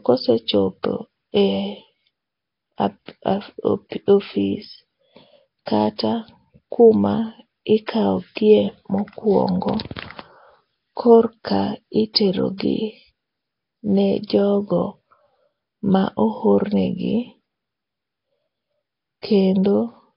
kosechopo e office kata kuma ikao gie mokwongo. Korka iterogi ne jogo ma oornegi, kendo